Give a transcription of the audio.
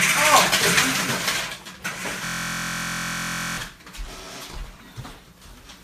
Oh.